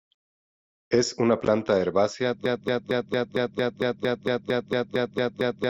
Es una planta herbácea